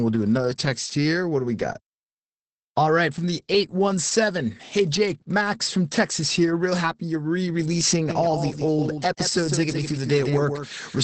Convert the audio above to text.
We'll do another text here. What do we got? All right, from the 817. Hey, Jake, Max from Texas here. Real happy you're re releasing all the old episodes. They get me through the day at work,